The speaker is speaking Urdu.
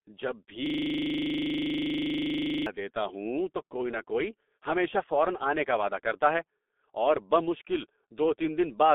جب بھی دیتا ہوں تو کوئی نہ کوئی ہمیشہ فوراً آنے کا وعدہ کرتا ہے، اور بمشکل دو تین دن بعد